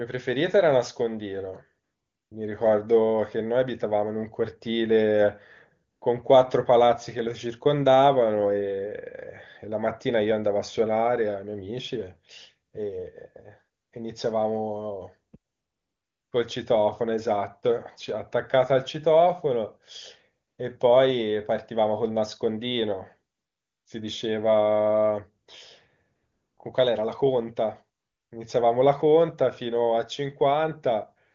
preferito era nascondino. Mi ricordo che noi abitavamo in un cortile con quattro palazzi che lo circondavano e, e la mattina io andavo a suonare ai miei amici e, e iniziavamo Col citofono, esatto, ci- attaccata al citofono e poi partivamo col nascondino. Si diceva, con qual era la conta? Iniziavamo la conta fino a 50